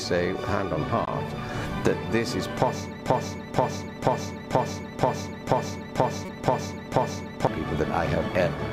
say, hand on heart, that this is possibly people that I have ever